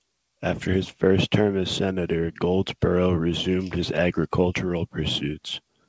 After his first term as Senator, Goldsborough resumed his agricultural pursuits.